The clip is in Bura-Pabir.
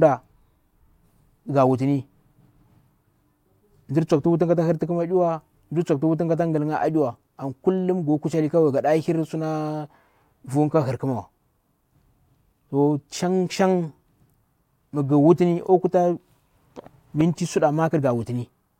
mda ga wutini mɗur tsokti wutgha kata hirtu kma aɗiwa mdur tsokti wuti gha kata ghilnga adiwa. An kullum god kuchelli ka wayhi. Gaɗahir suna vughak hurkmawa. goa shang shang mighu mutini akwa mmti suɗa, makr gah wutini